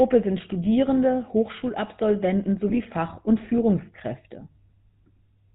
sind Studierende, Hochschulabsolventen sowie Fach- und Führungskräfte.